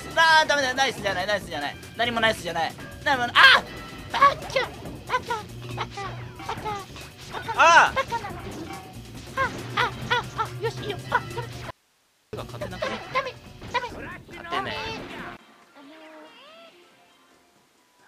スあダメだナイスじゃないナイスじゃない何もナイスじゃない何もああっあっ